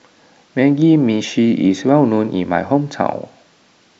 Mugi Meshi is well known in my hometown